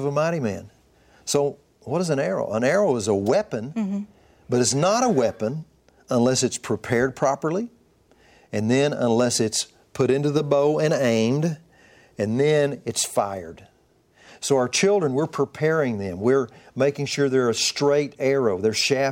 of a mighty man. So, what is an arrow? An arrow is a weapon, mm-hmm. but it's not a weapon unless it's prepared properly, and then unless it's put into the bow and aimed, and then it's fired. So, our children, we're preparing them. We're making sure they're a straight arrow, their shaft